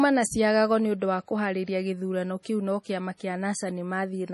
na ciagago nĩũndũ wa kuharĩria gĩthurano kĩu no Kĩama kĩa Nasa nĩmathiĩ